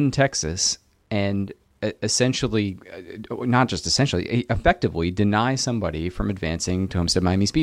Texas and essentially, uh, not just essentially, effectively deny somebody from advancing to Homestead Miami